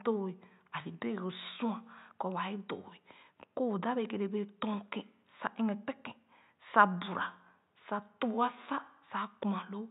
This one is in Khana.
doo a le bee o sua kɔ wa eh doo kooh dap ɛg ɛrɛ bee tɔn-kèn sa ɛɛ-ghe tèn kèn sa bura sa tubor asa sa a kuma loo